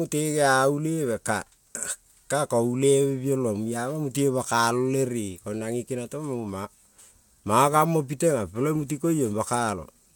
mute ge a ulebe ka, ulebe be bielmo lama mute ba kalo le re te to mana gamo pitena a peleng mute koion bakalo